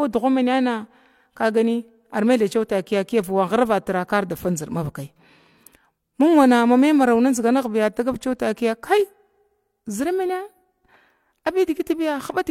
duga mina na kagani ar mathy cewa takiya kiyavuwa giravatira kada fazid mankaya ming wana ma'maya maran ziganah biya ar tagana cewa takiya kai zəra mina, ammi digiti biya ammi huba